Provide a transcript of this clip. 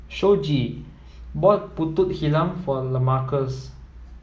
Shoji bought Pulut Hitam for Lamarcus